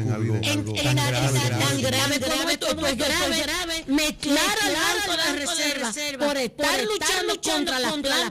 incurrir en algo tan, grave como, tan este. grave, como esto. Esto es grave. Mezclar al Banco de Reserva por estar luchando contra las